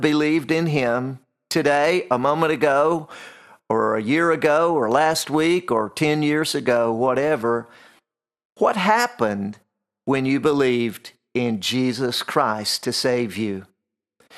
believed in Him today, a moment ago, or a year ago, or last week, or 10 years ago, whatever, what happened when you believed in Jesus Christ to save you.